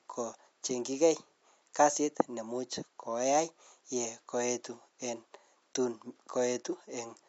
asikochengyike kasit neimuch koyaoi yekoitu eng